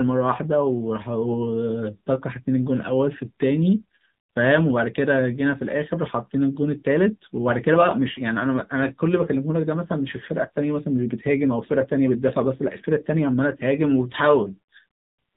مرة واحدة وراح طاقة حاطين الجون الأول في التاني فاهم وبعد كده جينا في الآخر حاطين الجون التالت وبعد كده بقى مش يعني أنا أنا كل اللي بكلمه لك ده مثلا مش الفرقة التانية مثلا مش بتهاجم أو الفرقة التانية بتدافع بس لا الفرقة التانية عمالة تهاجم وبتحاول